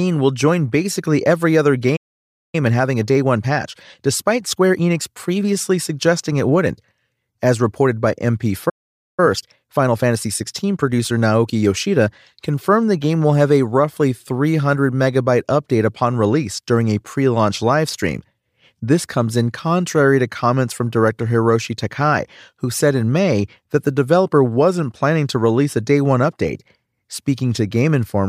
will join basically every other game in having a day one patch, despite Square Enix previously suggesting it wouldn't. As reported by MP1st, Final Fantasy XVI producer Naoki Yoshida confirmed the game will have a roughly 300 megabyte update upon release during a pre launch livestream. This comes in contrary to comments from director Hiroshi Takai, who said in May that the developer wasn't planning to release a day one update. Speaking to Game Informer,